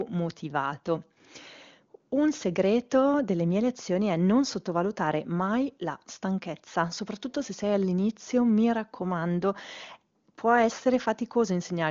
motivato. Un segreto delle mie lezioni è non sottovalutare mai la stanchezza, soprattutto se sei all'inizio, mi raccomando, Può essere faticoso insegnare